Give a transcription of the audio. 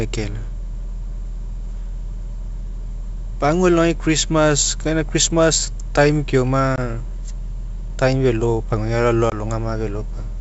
kelao. Pagua alogai christmas kai christmas kai christmas time keoua aga time felo pagua alalao alogama felo ipauma